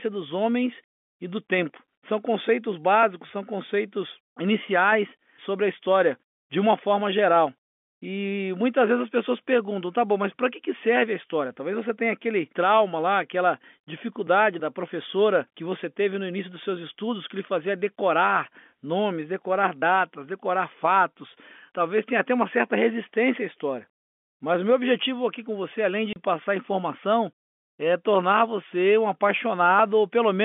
dos homens e do tempo. São conceitos básicos, são conceitos iniciais sobre a história, de uma forma geral. E muitas vezes as pessoas perguntam, tá bom, mas para que, que serve a história? Talvez você tenha aquele trauma lá, aquela dificuldade da professora que você teve no início dos seus estudos que lhe fazia decorar nomes, decorar datas, decorar fatos. Talvez tenha até uma certa resistência à história. Mas o meu objetivo aqui com você, além de passar informação, é tornar você um apaixonado ou pelo